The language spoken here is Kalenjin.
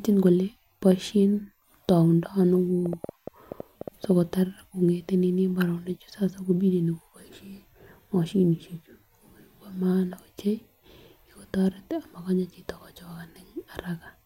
kole boishen toundo Ono ko sikotar kongeten nini imbaranik chuu sasa komineni koboishen moshinishek chu amun bo maana ochei kikotoret tii mokonye chito kochikan en haraka